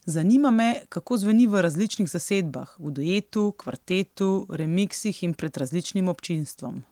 Zanima me, kako zveni v različnih zasedbah, v duetu, kvartetu, remiksih in pred različnim občinstvom.